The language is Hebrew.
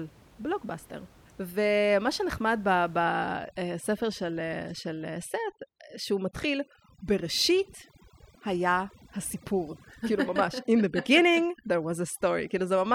בלוקבאסטר. ומה שנחמד בספר אה, של, אה, של אה, סת, שהוא מתחיל, בראשית היה הסיפור. כאילו ממש, in the beginning there was a story. כאילו זה ממש